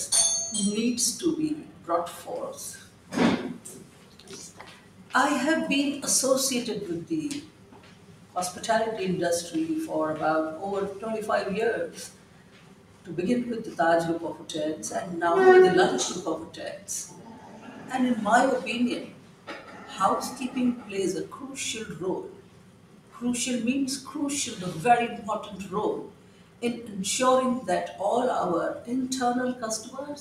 needs to be brought forth. I have been associated with the hospitality industry for about over 25 years. To begin with the Taj group of hotels and now with the Lalit group of hotels. And in my opinion, housekeeping plays a crucial role. Crucial means crucial, the very important role in ensuring that all our internal customers